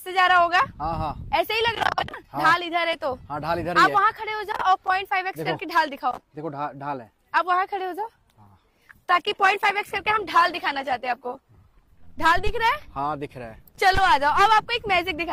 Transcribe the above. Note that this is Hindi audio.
ऐसे जा रहा होगा हाँ हाँ ऐसे ही लग रहा होगा ना हाँ। ढाल हाँ। इधर है तो हाँ ढाल इधर आप वहाँ खड़े हो जाओ और पॉइंट फाइव एक्स करके ढाल दिखाओ देखो ढाल है आप वहाँ खड़े हो जाओ हाँ। ताकि पॉइंट फाइव एक्स करके हम ढाल दिखाना चाहते हैं आपको ढाल दिख रहा है हाँ दिख रहा है चलो आ जाओ अब आपको एक मैजिक